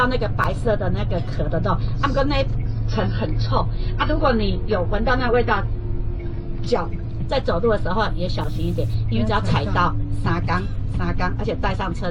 那个白色的那个壳的肉。们说那层很臭，啊，如果你有闻到那味道，脚在走路的时候也小心一点，因为只要踩到沙缸，沙缸，而且带上车